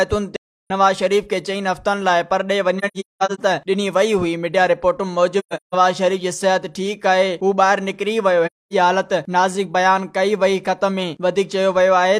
हिदायतुनि नवाज़ शरीफ के चइनि हफ्त लाइ परॾे वन की इजाज़त ॾिनी वही हुई मीडिया रिपोर्ट मूजिब नवाज़ शरीफ की सेहत ठीक है वह बहर निकरी वो हालत नाज़िक बयान कई वही ख़त में वो है